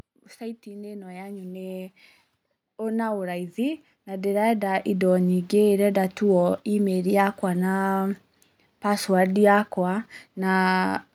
ĩno yanyu nĩ na ũraithi. Na ndĩrenda indo nyingĩ irenda tu o email yakwa na password yakwa. Na